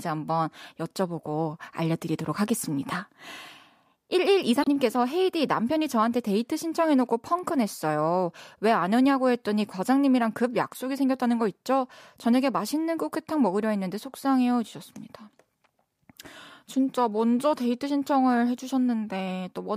한번 여쭤보고 알려드리도록 하겠습니다. 1124님께서 헤이디 남편이 저한테 데이트 신청해놓고 펑크 냈어요. 왜 안 오냐고 했더니 과장님이랑 급 약속이 생겼다는 거 있죠? 저녁에 맛있는 꽃게탕 먹으려 했는데 속상해요 주셨습니다. 진짜 먼저 데이트 신청을 해주셨는데 또 먼저